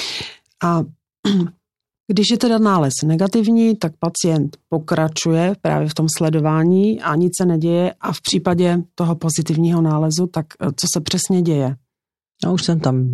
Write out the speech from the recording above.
A když je teda nález negativní, tak pacient pokračuje právě v tom sledování a nic se neděje. A v případě toho pozitivního nálezu, tak eh, co se přesně děje? Já no, už jsem tam